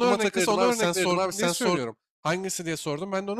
takılsa onu örnek verirdim abi. Sen sordun diye söylüyorum. Hangisi diye sordum. Ben de onu